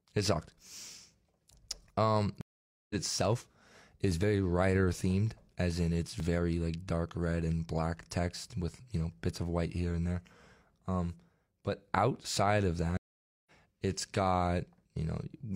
It sucked. Um, itself is very writer themed, as in it's very like dark red and black text with you know bits of white here and there. Um, but outside of that, it's got you know